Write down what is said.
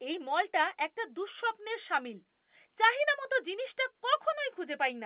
এই মলটা একটা দুঃস্বপ্নের শামিল। চাহিদামতো জিনিসটা কখনোই খুঁজে পাই